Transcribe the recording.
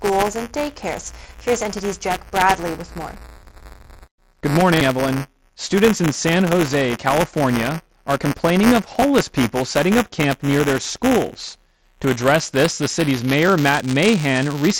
schools and daycares. Here's NTD's Jack Bradley with more. Good morning, Evelyn. Students in San Jose, California, are complaining of homeless people setting up camp near their schools. To address this, the city's mayor, Matt Mahan, recently